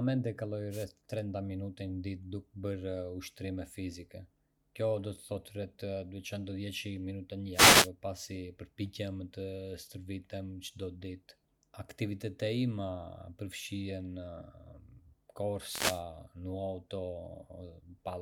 kaloj rreth trenta minuta në ditë duke bërë ushtrime fizike. Kjo do të thotë rreth duecentodieci minuta në javë, pasi përpiqem të stërvitem çdo ditë. Aktivitetet e mia përfshijnë vrapim, not dhe stërvitje në